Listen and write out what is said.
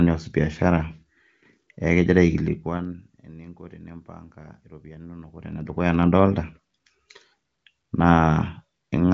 oas biashara, egira aikilikwan eninko tenimpanga iropiyiani nonok. Ore enedukuya nadolta, naa ing'as